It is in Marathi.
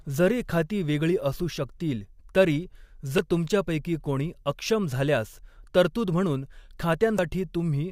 जरी खाती वेगळी असू शकतील, तरी, जर तुमच्यापैकी कोणी अक्षम झाल्यास, तरतूद म्हणून खात्यांसाठी तुम्ही